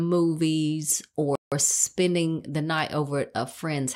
movies or spending the night over at a friend's